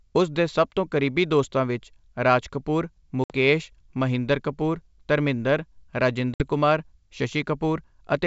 ਉਸ ਦੇ ਸਭ ਤੋਂ ਕਰੀਬੀ ਦੋਸਤਾਂ ਵਿੱਚ ਰਾਜ ਕਪੂਰ, ਮੁਕੇਸ਼, ਮਹਿੰਦਰ ਕਪੂਰ, ਧਰਮਿੰਦਰ, ਰਾਜਿੰਦਰ ਕੁਮਾਰ, ਸ਼ਸ਼ੀ ਕਪੂਰ ਅਤੇ